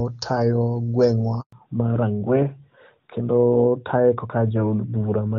otayo gweng'wa ma Rangwe. Kendo otaye kaka jaod bura